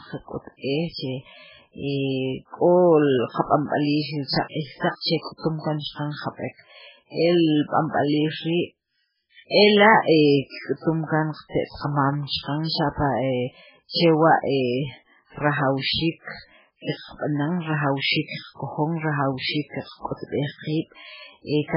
qak'utb'ej che he k'o qabanb'aliil cha q'iij saq, che k'utum kaan chaqan jab'ek e li b'anb'aliil rii' ela' e kik'utum kaan qate't qamaam chaqan xapa' he chewa' he rajawxiik qab'anan, rajawxiik qakojon, rajwxiik qak'utbej qibi'